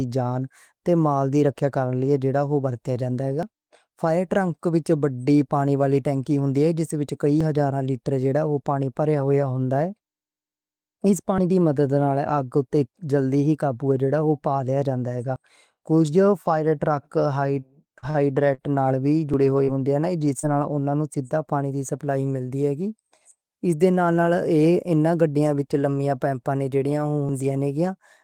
جان تے مال دی رکھیا کرنی ہندی اے اوہدے لئی اے ہوندا۔ فائر ٹرک وچ پانی والی ٹانکی ہوندی اے، جے دے کئی ہزار لیٹر پانی ہوندا اے، ایس پانی نال آگ جلدی قابو پائی لی جاندی اے۔ کجھ فائر ٹرک ہائیڈرینٹ نال جوڑیاں ہوندیاں نیں، جے نال سیدھا پانی دی سپلائی ملدی اے۔ اِتھے دیاں لمیاں پائپاں تے